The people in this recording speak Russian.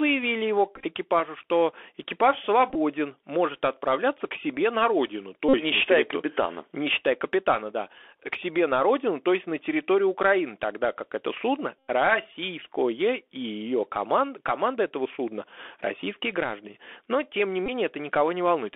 заявили его экипажу, что экипаж свободен, может отправляться к себе на родину. То есть не считая территор... капитана. Не считая капитана, да. К себе на родину, то есть на территорию Украины, тогда как это судно российское и ее команда, команда этого судна российские граждане. Но, тем не менее, это никого не волнует.